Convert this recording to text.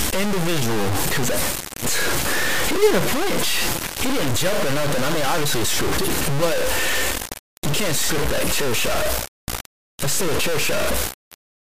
individual. Cause he didn't even flinch. He didn't jump or nothing. I mean, obviously it's scripted, but you can't script that chair shot. It's still a chair shot.